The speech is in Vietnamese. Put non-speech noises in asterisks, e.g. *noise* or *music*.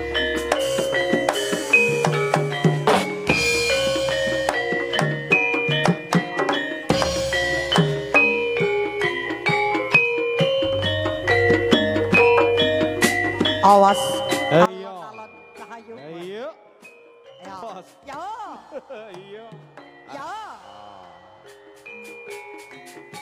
*laughs* iya. Ya. Ah.